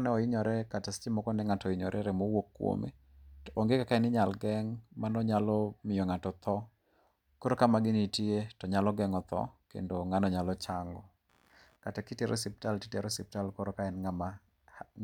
ohinyore to seche moko remo owuok kuome, to onge kaka ne inyal geng' mano nyalo miyo ng'ato tho. Koro ka magi nitie, to nyalo geng'o tho , kendo ng'ano nyalo chango. Kata kitere osiptal to itere osiptal koro ka en ng'ama